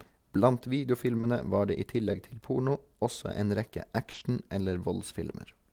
Blant videofilmene var det i tillegg til porno, også en rekke action- eller voldsfilmer.